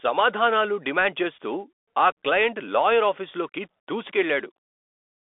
సమాధానాలు డిమాండ్ చేస్తూ ఆ క్లయింట్ లాయర్ ఆఫీసులోకి దూసుకెళ్లాడు!